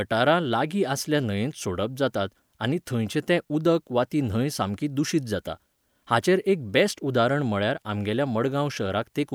गटारां लागी आसल्या न्हंयेत सोडप जातात आनी थंयचें ते उदक वा ती न्हंय सामकी दुशीत जाता. हाचेर एक बॅस्ट उदारण म्हळ्यार आमगेल्या मडगांव शहराक तेंकून